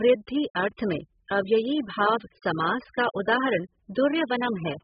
वृद्धि अर्थ में अव्ययीभाव समास का उदाहरण दुर्यवनम् है।